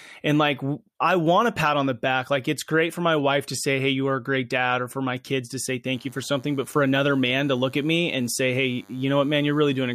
and like i want a pat on the back like it's great for my wife to say hey you are a great dad or for my kids to say thank you for something but for another man to look at me and say hey you know what man you're really doing a